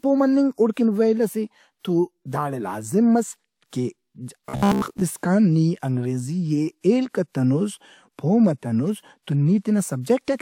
پو مننگ اوڑکہ ویل ئس اے۔ تو داڑے لازم مس کہ ہرا وخت اسکان نی انگریزی ئے ہیل کتنُس، پو متنُس تو نی تینا سبجیکٹاک